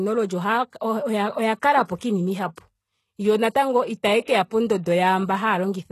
technology ohaya kala oya kala po kiinima oyindji. Yo natango itaye keya pondondo yaamba haya longitha